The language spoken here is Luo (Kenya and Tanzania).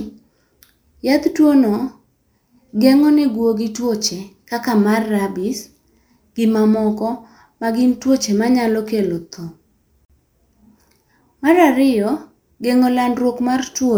yath twono geng'o ne gwogi twoche kaka mar rabis gi ma moko ma gin twoche ma nyalo kelo thoo. Mar ariyo, geng'o landruok mar